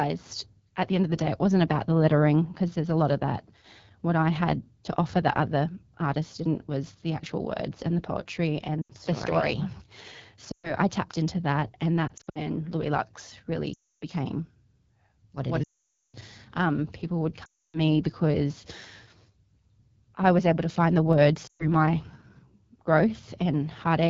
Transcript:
realized at the end of the day, it wasn't about the lettering because there's a lot of that. What I had to offer the other artist didn't was the actual words and the poetry and story. the story. So I tapped into that, and that's when Louis Lux really became what it what is. Um, people would come me because I was able to find the words my growth and heartache